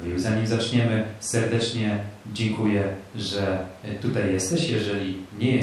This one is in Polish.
Zanim zaczniemy, serdecznie dziękuję, że E, tutaj jesteś. Jeżeli nie